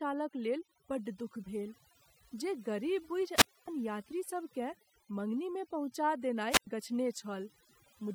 चालक लेल बड्ड दुख भेल जे गरीब बूझि अपन यात्री सबकेँ मङ्गनीमे पहुँचा देनाइ गछने छल मुदा